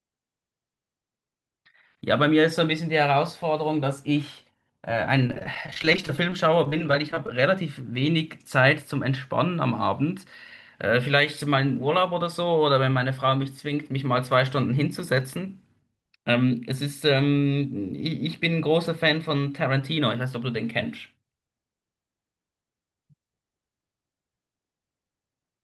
Ja, bei mir ist so ein bisschen die Herausforderung, dass ich äh, ein äh, schlechter Filmschauer bin, weil ich habe relativ wenig Zeit zum Entspannen am Abend. Äh, vielleicht mal im Urlaub oder so, oder wenn meine Frau mich zwingt, mich mal zwei Stunden hinzusetzen. Ähm, es ist, ähm, ich, ich bin ein großer Fan von Tarantino. Ich weiß nicht, ob du den kennst.